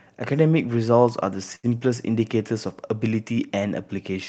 academic results are the simplest indicators of ability and application